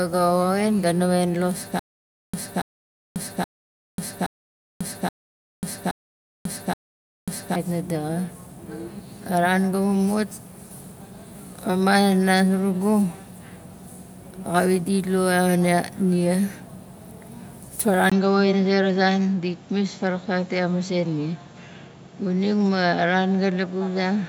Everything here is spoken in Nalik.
ga woxin ga na wen los kait na daxa a ran ga mumut, mama na nana zurugu xawit di lua nia a ran ga woxin a zera zan di pnis faraksak ya masei nia xuning ma, a ran ga laba uza